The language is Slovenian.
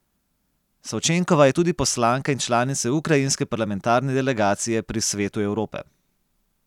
Savčenkova je tudi poslanka in članica ukrajinske parlamentarne delegacije pri Svetu Evrope.